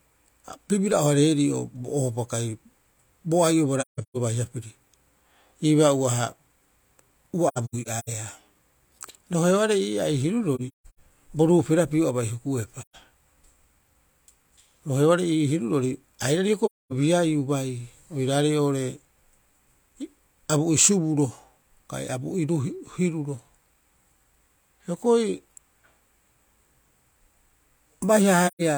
A bibira'o- hareeri bo ohopa kai boai'o bara'oeaa pirio baiha piri iibaa uaha abu'iaea. Roheoarei iiaa ii irurori bo ruuperapiu abai hukuepa roheoarei ii hirurori airari biaiiu bai oiraarei oo'ore abu'i suburo kai abu'i hiruro. Hioko'i baiha haia